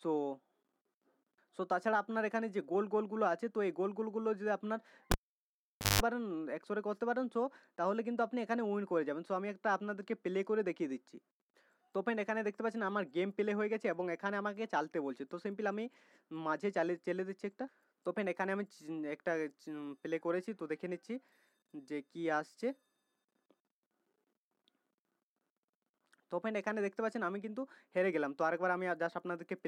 so so তাছাড়া আপনার এখানে যে গোল গোলগুলো আছে তো এই গোল গোলগুলো যদি আপনার পারেন একশোরে করতে পারেন সো তাহলে কিন্তু আপনি এখানে উইন করে যাবেন সো আমি একটা আপনাদেরকে প্লে করে দেখিয়ে দিচ্ছি তো ফ্রেন্ড এখানে দেখতে পাচ্ছেন আমার গেম প্লে হয়ে গেছে এবং এখানে আমাকে চালতে বলছে তো সিম্পল আমি মাঝে চালে চেলে দিচ্ছি একটা তো ফ্রেন্ড এখানে আমি একটা প্লে করেছি তো দেখে নিচ্ছি যে কি আসছে তো ফ্রেন্ড এখানে দেখতে পাচ্ছেন আমি কিন্তু হেরে গেলাম তো আরেকবার আমি জাস্ট আপনাদেরকে